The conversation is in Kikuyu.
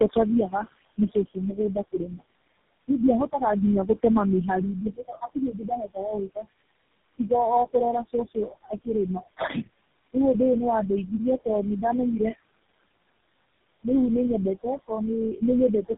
twathiaga na cũcũ mũgũnda kũrĩma, nandiahotaga nginya gũtema mĩhari, hatirĩ ũndũ ndahotaga gwĩka, tiga o kũrora cũcũ akĩrĩma, koguo ũndũ ũyũ nĩwandeithirie to nĩndamenyire, rĩu nĩnyendete to nĩ nĩnyendete